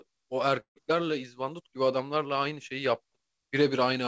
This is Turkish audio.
o erkeklerle izbandut gibi adamlarla aynı şeyi yaptı. Birebir aynı